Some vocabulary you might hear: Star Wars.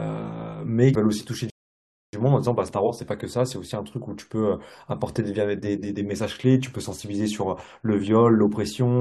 euh, mais valent aussi toucher du monde en disant bah, Star Wars, c'est pas que ça, c'est aussi un truc où tu peux euh, apporter des, via- des, des- des messages clés, tu peux sensibiliser sur euh, le viol, l'oppression,